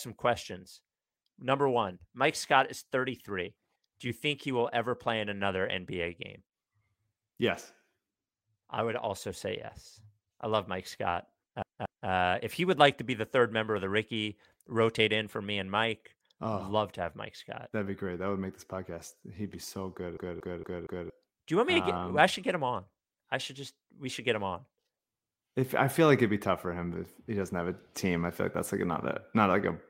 some questions. Number one, Mike Scott is 33. Do you think he will ever play in another NBA game? Yes. I would also say yes. I love Mike Scott. Uh, if he would like to be the third member of the Ricky rotate in for me and Mike. Oh, love to have Mike Scott. That'd be great. That would make this podcast. He'd be so good at Do you want me to get? Um I should get him on. I should just. We should get him on. If I feel like it'd be tough for him if he doesn't have a team. I feel like that's like not a not like a,